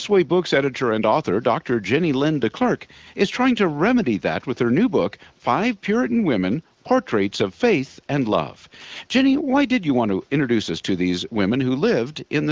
Crossway Books editor and author Dr. Jenny-Lyn de Klerk is trying to remedy that with her new book, Five Puritan Women Portraits of Faith and Love. Jenny, why did you want to introduce us to these women who lived in the